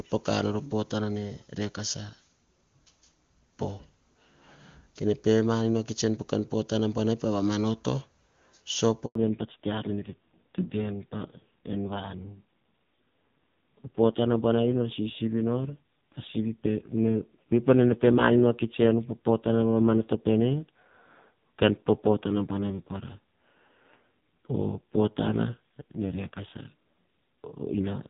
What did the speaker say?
tsunan poh. Kene pemani poh bon buanavi voa veni pa tsi te ar nene tetenu en vanu. Kah ponana nor nene maninu. Ovia rovaka oh patana buanavi